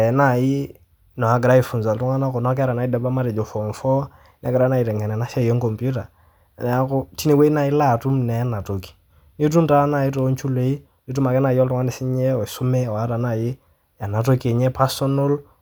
nai naagira aifunza iltung'anak kuna kera matejo naidipa form four, negira naa aiteng'en ena sia e nkomputa, neeku tine wuei naa ilo atum naa ena toki. Nitum taa nai too nchulei, nitum ake nai oltung'ani sinye oisume oata nai ena toki enye personal